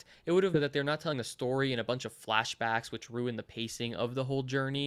It would have so that they're not telling the story in a bunch of flashbacks, which ruin the pacing of the whole journey.